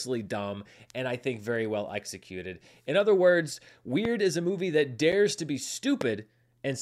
dumb and I think very well executed. In other words, Weird is a movie that dares to be stupid and